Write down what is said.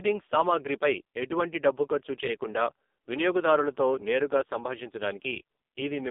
సామాగ్రిపై ఎటువంటి డబ్బు ఖర్చు చేయకుండా వినియోగదారులతో నేరుగా సంభాషించడానికి ఇవి